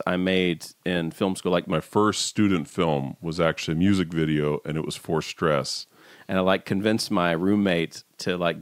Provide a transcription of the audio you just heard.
I made in film school, like my first student film was actually a music video and it was for stress. And I like convinced my roommate to like